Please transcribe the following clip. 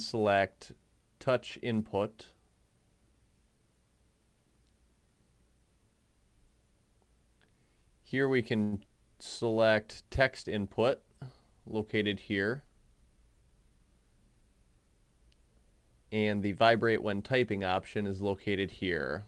select touch input here we can select text input located here and the vibrate when typing option is located here.